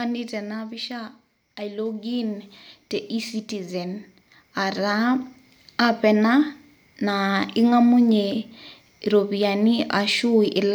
ani tena pisha ailog in te eCitizen ataa app naa ing'amunye iropiani ashu